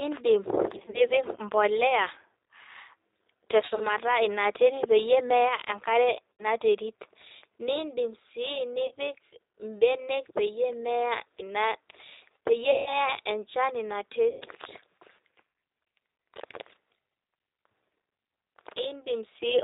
Iindim nipik mbolea teshumata ina terit peyie meya enkare ina terit. Niindim sii nipik imbenek peyie meya enchan inia terit. Iindim sii